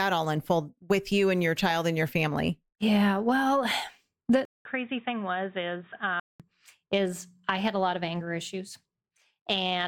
that all unfold with you and your child and your family? Yeah, well, the the crazy thing was is um, is I had a lot of anger issues, and